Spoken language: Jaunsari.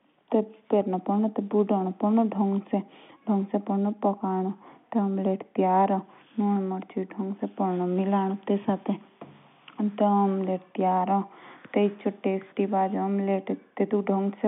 तेई शीट